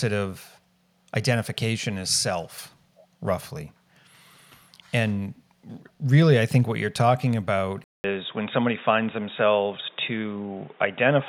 of identification is self, roughly. And really, I think what you're talking about is when somebody finds themselves too identified,